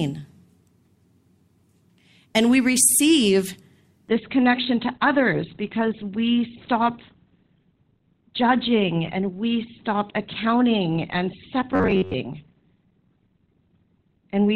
And we receive this connection to others because we stop judging and we stop accounting and separating. And we